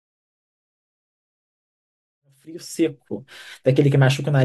É menos perto da água, mais seco, então era um frio seco, daquele que machuca o